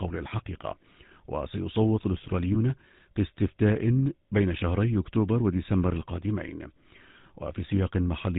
الحقيقة وسيصوت الأستراليون في استفتاء بين شهري أكتوبر وديسمبر القادمين وفي سياق محلي